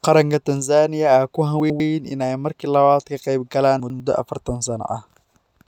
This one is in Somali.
Qaranka Tansaaniya ayaa ku hanweyn in ay markii labaad ka qaybgalaan muddo 40 sano ah.